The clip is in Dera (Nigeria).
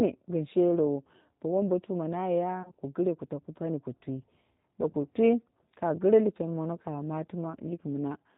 gin sherowou, bo wombotuma na ya ku gire ku taku pani ku twi bo ka two ka gire lipen mono ka matima yiki mina